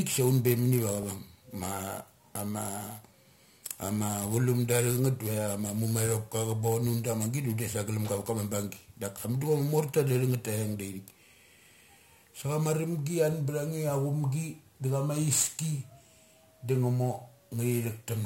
sa un be mani vachavung ma, ama, oma chulum da athangeth deva chama mumathathoipka cha bon un namagit da un des sa galum ga va kama banggi. Daka mudu chamamorta dathangeth da athang daithik sa cha ma arumgi chiaun bth nge achumgi da chama aiski da ngamor ngathi thuktum